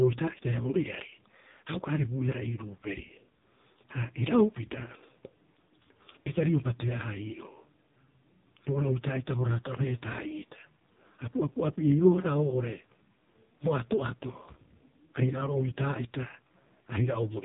oitaa'ita haia bo riari a uka aripuihara ii ruuperi. Ha iraupita pita riopa tea'aha ii'oo, roo'ore oitaa'ita bo raata'oro, heetaa'iita. A pu'apu'a pi'eibohara oo'ore bo ato'ato, aira'oro oitaa'ita, aira'oo bo